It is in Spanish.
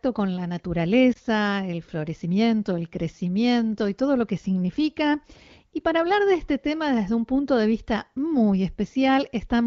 con la naturaleza, el florecimiento, el crecimiento y todo lo que significa. Y para hablar de este tema desde un punto de vista muy especial, estamos